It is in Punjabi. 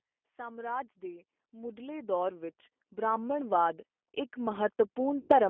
ਸਾਮਰਾਜ ਦੇ ਮੁਢਲੇ ਦੌਰ ਵਿੱਚ ਬ੍ਰਾਹਮਣਵਾਦ ਇੱਕ ਮਹੱਤਵਪੂਰਨ ਧਰਮ